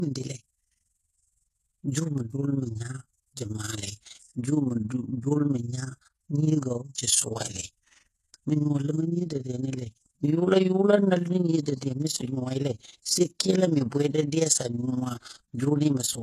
məndile, jʊ mə dʊl mə nya jə maalei, jʊ mə dʊl mə nya nyiyo jə suwalei. Mə nyuwa ləma nyiyo dadiyanile. Mə yʊla yʊla nəl nə nyiyo dadiya miso nyuwaile sai kɨlami bwe dadiya sə a nyuwa jʊnɨ mə